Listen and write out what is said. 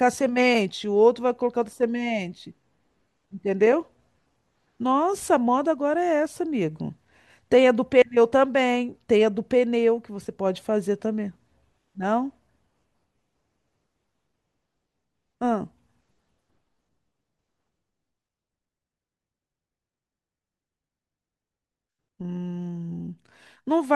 semente, o outro vai colocar outra semente, entendeu? Nossa, a moda agora é essa, amigo. Tem a do pneu também, tem a do pneu que você pode fazer também. Não? Ah, não